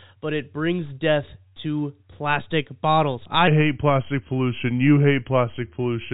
but it brings death to plastic bottles. I hate plastic pollution. You hate plastic pollution.